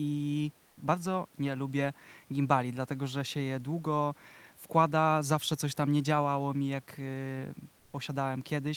i bardzo nie lubię gimbali, dlatego że się je długo wkłada, zawsze coś tam nie działało mi, jak y, posiadałem kiedyś.